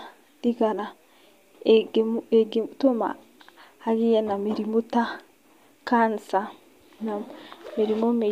thigara ĩngĩtũma agĩe na mĩrimũ ta cancer na mĩrimũ